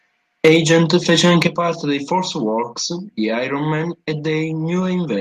Agent fece anche parte dei Force Works di Iron Man e dei New